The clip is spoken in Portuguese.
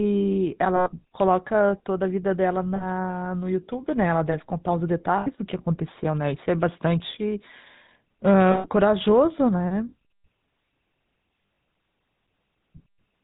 Ela coloca toda a vida dela na... no YouTube, né? Ela deve contar os detalhes do que aconteceu, né? Isso é bastante ah, corajoso, né?